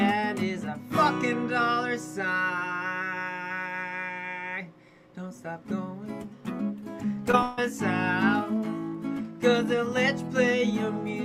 is a fucking dollar sign stop going, going south. Cause the let's play your